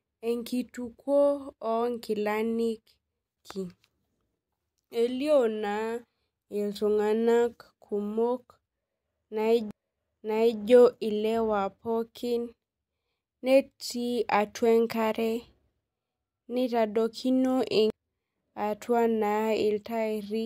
enkituko onkilani etiiki elio na ltunganak kumok naijo ilewa pooki netuu atua enkare nitadokino atua ltairi